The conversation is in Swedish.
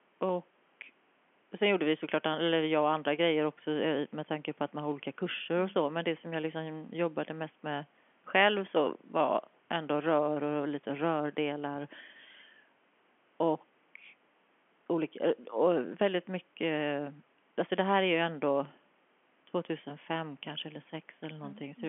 Och sen gjorde vi såklart, eller jag och andra grejer också eh, med tanke på att man har olika kurser och så. Men det som jag liksom jobbade mest med själv så var ändå rör och lite rördelar. Och, olika, och väldigt mycket... Alltså det här är ju ändå 2005 kanske, eller 2006 eller någonting. Mm. Så det